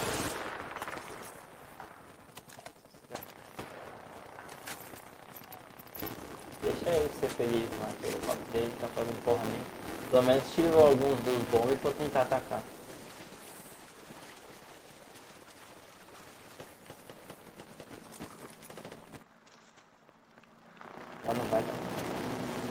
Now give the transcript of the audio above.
ser feliz, mas né? pelo fato dele tá fazendo porra nenhuma. Pelo menos tirou alguns dos bombes pra tentar atacar.